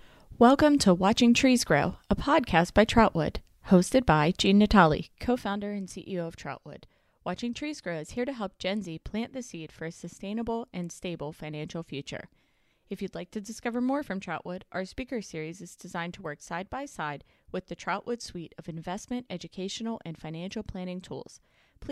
Welcome to Watching Trees Grow, a podcast by Troutwood, hosted by Gene Natali, co founder and CEO of Troutwood. Watching Trees Grow is here to help Gen Z plant the seed for a sustainable and stable financial future. If you'd like to discover more from Troutwood, our speaker series is designed to work side by side with the Troutwood suite of investment, educational, and financial planning tools.